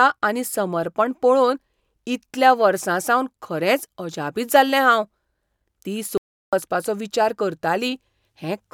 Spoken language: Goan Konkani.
आनी समर्पण पळोवन इतल्या वर्सांसावन खरेंच अजापीत जाल्लें हांव, ती सोडून वचपाचो विचार करताली हें